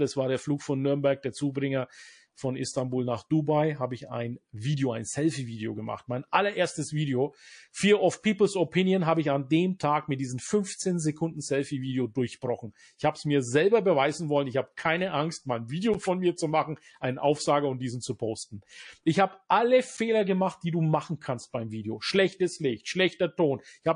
das war der Flug von Nürnberg, der Zubringer von Istanbul nach Dubai, habe ich ein Video, ein Selfie-Video gemacht. Mein allererstes Video, Fear of People's Opinion, habe ich an dem Tag mit diesem 15 Sekunden Selfie-Video durchbrochen. Ich habe es mir selber beweisen wollen. Ich habe keine Angst, mein Video von mir zu machen, einen Aufsager und diesen zu posten. Ich habe alle Fehler gemacht, die du machen kannst beim Video. Schlechtes Licht, schlechter Ton. Ich habe